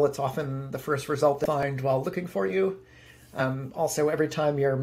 It's often the first result find while looking for you. Um, also, every time you're